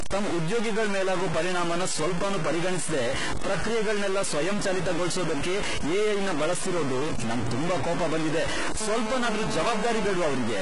ತಮ್ ಉದ್ಯೋಗಿಗಳ್ ಮೇಲಾಗೋ ಪರಿಣಾಮನ ಸ್ವಲ್ಪನೂ ಪರಿಗಣಿಸ್ದೇ ಪ್ರಕ್ರಿಯೆಗಳ್ನೆಲ್ಲ ಸ್ವಯಂಚಾಲಿತಗೊಳ್ಸೋದಕ್ಕೆ ಎ.ಐ.ನ ಬಳಸ್ತಿರೋದು ನಂಗ್ ತುಂಬಾ ಕೋಪ ಬಂದಿದೆ. ಸ್ವಲ್ಪನಾದ್ರೂ ಜವಾಬ್ದಾರಿ ಬೇಡ್ವಾ ಅವ್ರಿಗೆ!